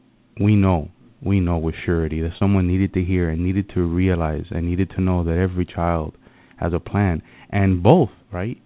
we know, we know with surety that someone needed to hear and needed to realize and needed to know that every child has a plan. And both, right?